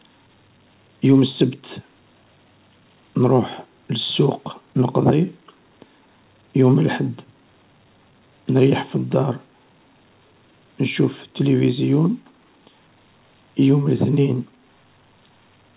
يوم السبت نروح للسوق نقضي، يوم الحد نريح في الدار نشوف التلفزيون، يوم لثنين